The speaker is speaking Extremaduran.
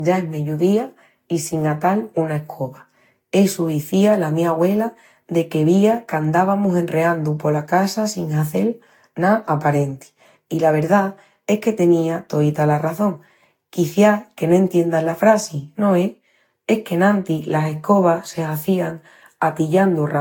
Ya es meyudía i sin atal una escoba! Essu izía la mi agüela deque vía qu'andavamus enreandu pola casa sin hazel ná aparenti. I la verdá es que teniá toíta la razón. Quiciás que no entiendas la frassi, no es? Es qu'enantis las escobas se hazían atillandu